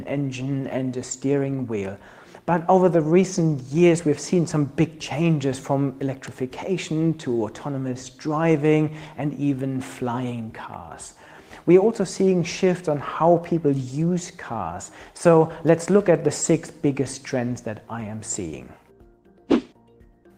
engine and a steering wheel. But over the recent years, we've seen some big changes from electrification to autonomous driving and even flying cars. We are also seeing shifts on how people use cars. So let's look at the six biggest trends that I am seeing.